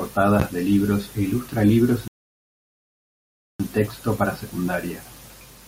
portadas de libros e ilustra libros de texto para secundaria.